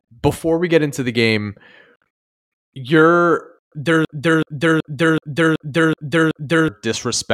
before we get into the game, you're there's disrespecting